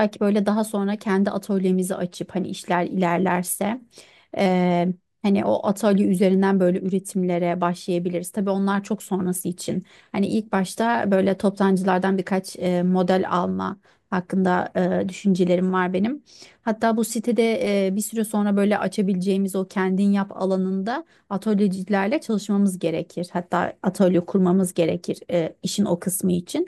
belki böyle daha sonra kendi atölyemizi açıp hani işler ilerlerse e, hani o atölye üzerinden böyle üretimlere başlayabiliriz. Tabii onlar çok sonrası için. Hani ilk başta böyle toptancılardan birkaç e, model alma hakkında e, düşüncelerim var benim. Hatta bu sitede e, bir süre sonra böyle açabileceğimiz o kendin yap alanında atölyecilerle çalışmamız gerekir. Hatta atölye kurmamız gerekir e, işin o kısmı için.